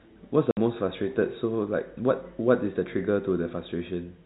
what's the most frustrated so it's like what what is the trigger to the frustration